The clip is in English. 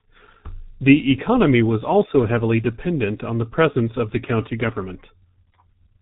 The economy was also heavily dependent on the presence of the county government.